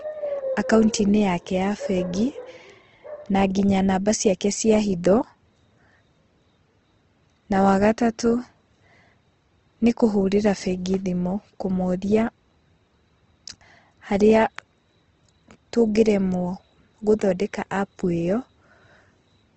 akaunti-inĩ yake ya bengi, na nginya namba ciake cia hitho. Na wagatatũ nĩ kũhũrĩra bengi thimũ kũmoria harĩa tũngĩremwo gũthondeka apu ĩyo,